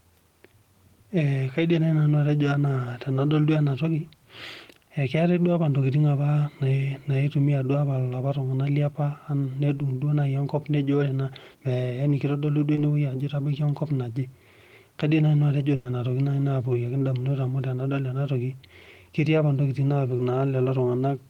Kaidim naaji nanu atejo tenadol ena toki ekitae ntokitin naitumia iltung'ana liapa nedug duo apa enkop kitodolu duo Ajo etabaikia enkop naje kaidim naaji nanu atejo Nena tokitin naapuonu edamunot amu tenadol ena toki ketii apa ntokitin napik lelo tung'ana